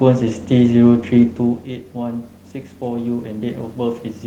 is T zero three two eight one six four U and date of birth is zero